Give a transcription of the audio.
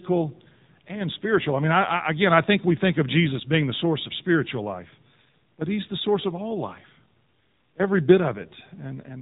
physical and spiritual. I mean, I, I, again, I think we think of Jesus being the source of spiritual life, but he's the source of all life, every bit of it. And, and